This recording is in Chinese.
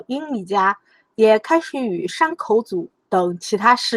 樱一家也开始与山口组等其他势